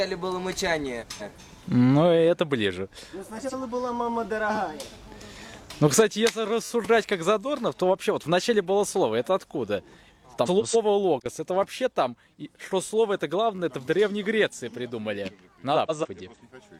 было мычание. Ну, это ближе. Но сначала была мама дорогая. Ну, кстати, если рассуждать как Задорнов, то вообще вот в начале было слово. Это откуда? там слово логос, это вообще там, что слово это главное, это в Древней Греции придумали, на Западе.